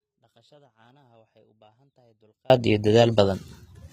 dulqaad iyo dadaal badan.